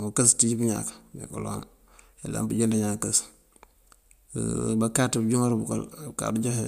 mënkës aţíj pëñáak këmee kaloŋ ayëlan pënjënţan ñaan pënkës. Bankáaţ banjúŋar bëkël mënká bujá